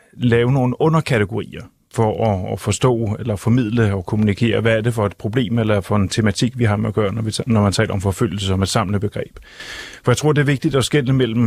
lave nogle underkategorier for at, at forstå eller formidle og kommunikere, hvad er det for et problem eller for en tematik, vi har med at gøre, når, vi, når man taler om forfølgelse som et samlende begreb. For jeg tror, det er vigtigt at skelne mellem